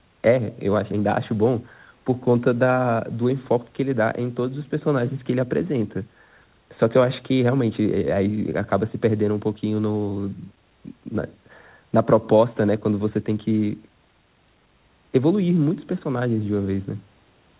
é, eu acho, ainda acho bom, por conta da, do enfoque que ele dá em todos os personagens que ele apresenta. Só que eu acho que realmente, é, aí acaba se perdendo um pouquinho no, na, na proposta, né? Quando você tem que evoluir muitos personagens de uma vez, né?